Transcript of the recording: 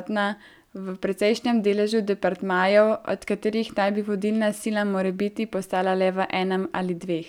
v precejšnjem deležu departmajev, od katerih naj bi vodilna sila morebiti postala le v enem ali dveh.